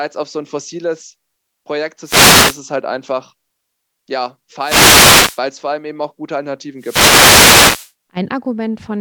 jetzt auf so ein fossiles Projekt zu setzen, das ist halt einfach, ja, falsch, weil es vor allem eben auch gute Alternativen gibt. Ein Argument von